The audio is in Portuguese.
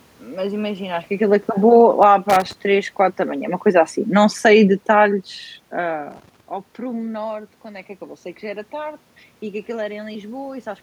mas imagina, acho que aquilo acabou lá para as 3 4 da manhã, uma coisa assim. Não sei detalhes, ah, ao pormenor de quando é que acabou. Sei que já era tarde e que aquilo era em Lisboa, e sabes